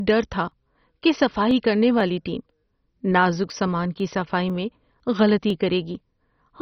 ڈر تھا کہ صفائی کرنے والی ٹیم نازک سامان کی صفائی میں غلطی کرے گی